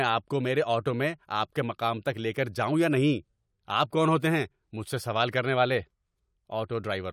آپ کو میرے آٹو میں آپ کے مقام تک لے کر جاؤں یا نہیں۔ آپ کون ہوتے ہیں مجھ سے سوال کرنے والے؟ (آٹو ڈرائیور)